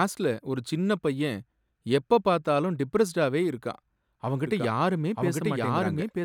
கிளாஸ்ல ஒரு சின்னப் பையன் எப்பபாத்தாலும் டிப்ரஸ்டாவே இருக்கான், அவன் கிட்ட யாருமே பேச மாட்டேங்கறாங்க.